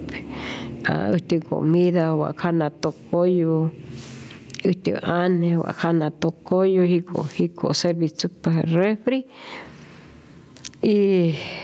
ka äjtyä ncomida wa' jana tokoyu, äjtyä ane wa' jana tokoyu, jiko' jiko servitzäkpa je refri y